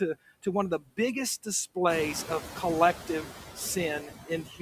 to, to one of the biggest displays of collective sin in human